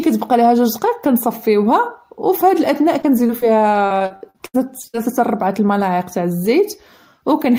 كتبقى لها جوج دقائق كنصفيوها وفي هاد الاثناء كنزيدو فيها ثلاثه ثلاثه ربعه الملاعق تاع الزيت